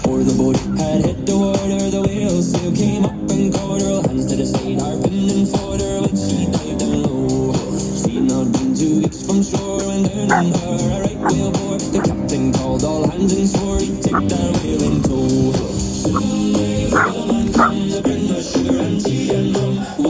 Before the boat had hit the water, the whale still came up on shore and down on her a right whale bore. The captain called all hands and swore he'd take that whale in tow. Soon may follow man to bring us sugar and tea and rum.